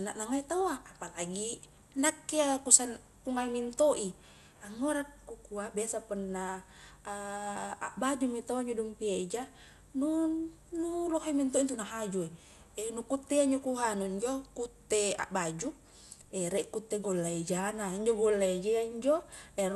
sanna na ngai taua, apalagi nakke iya ku ku ngai mento i, angura kukua biasa punna bakju mi taua dumpi eja nu-nu lohe mento' intu na haju, nu ku uttea injo ku anu injo ku utte, akbaju riek ku utte golla eja na, injo golla ejayya injo